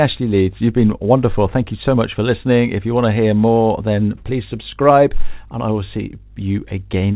Ashley Leeds. You've been wonderful. Thank you so much for listening. If you want to hear more, then please subscribe, and I will see you again